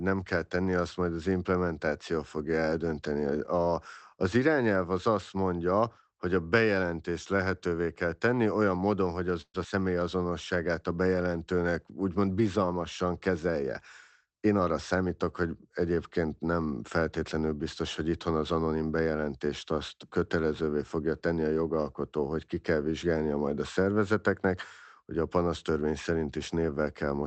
nem kell tenni, azt majd az implementáció fogja eldönteni. A, az irányelv az azt mondja, hogy a bejelentést lehetővé kell tenni olyan módon, hogy az a személy azonosságát a bejelentőnek úgymond bizalmasan kezelje. Én arra számítok, hogy egyébként nem feltétlenül biztos, hogy itthon az anonim bejelentést azt kötelezővé fogja tenni a jogalkotó, hogy ki kell vizsgálnia majd a szervezeteknek, hogy a panasztörvény szerint is névvel kell